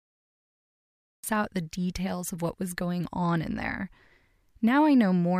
voice out the details of what was going on in there. Now I know more